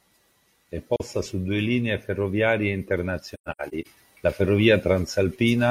È posta su due linee ferroviarie internazionali: la ferrovia Transalpina